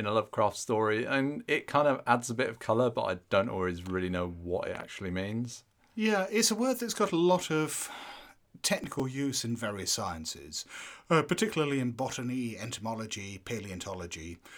a Lovecraft story, and it kind of adds a bit of color, but I don't always really know what it actually means. Yeah, it's a word that's got a lot of technical use in various sciences, uh, particularly in botany, entomology, paleontology.